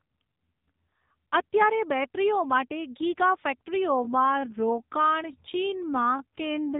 અત્યારે, બૅટરીઓ માટે ગીગા ફૅક્ટરીઓમાં રોકાણ ચીનમાં કેન્દ્રિત